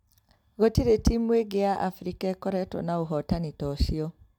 Gũtirĩ timũ ĩngĩ ya Abirika ĩkoretwo na ũhootani ta ũcio.